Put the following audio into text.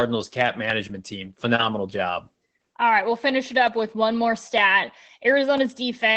Cardinals cap management team. Phenomenal job. All right, we'll finish it up with one more stat. Arizona's defense